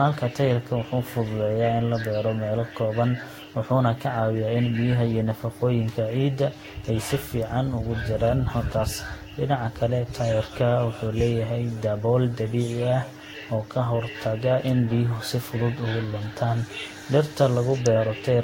taayirka wuxuu fududeeyaa in la beero meelo kooban, wuxuuna ka caawiyaa in biyaha iyo nafaqooyinka ciidda ay si fiican ugu jiraan halkaas. Dhinaca kale, taayirka wuxuu leeyahay dabool dabiici ah oo ka hortaga in biyuhu si fudud uga luntaan. Dhirta lagu beero